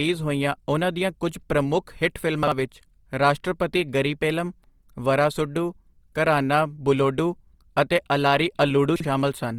ਹੋਈਆਂ ਉਨ੍ਹਾਂ ਦੀਆਂ ਕੁੱਝ ਪ੍ਰਮੁੱਖ ਹਿੱਟ ਫ਼ਿਲਮਾਂ ਵਿੱਚ ਰਾਸ਼ਟਰਪਤੀ ਗਰੀ ਪੇਲਮ, ਵਰਾਸੁਡੂ, ਘਰਾਨਾ ਬੁਲੋਡੂ ਅਤੇ ਅਲਾਰੀ ਅੱਲੂਡੂ ਸ਼ਾਮਲ ਸਨ।